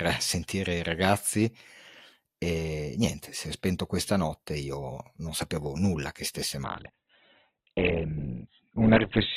sentire i ragazzi e niente, si è spento questa notte, io non sapevo nulla che stesse male. E ehm, una riflessione